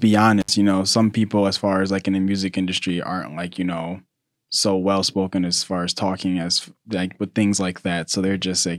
be honest, you know, some people as far as like in the music industry aren't like, you know, so well spoken as far as talking as like with things like that. So they're just like,